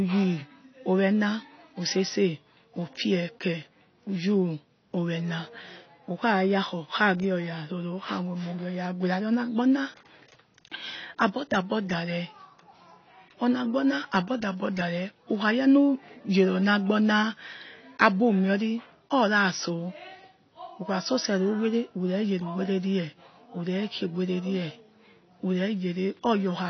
yi owena otsese ufi eke uyu owena ukhayakho kha gi oya roro okha muemughioya guwe rari oni agbona aboda aboda reh ona agbona aboda agboda reh ukha yourinuyere oni agbona abumiori oratso ukhe sesero uwere ureyenkwererie ure yeruwererie ureyere oya okha